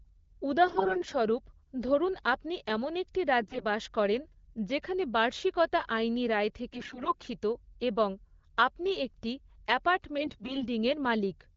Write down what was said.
উদাহরণস্বরূপ, ধরুন আপনি এমন একটি রাজ্যে বাস করেন, যেখানে বার্ষিকতা আইনী রায় থেকে সুরক্ষিত এবং আপনি একটি অ্যাপার্টমেন্ট বিল্ডিংয়ের মালিক৷